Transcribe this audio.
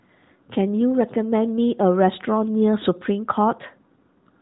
can you recommend me a restaurant near Supreme Court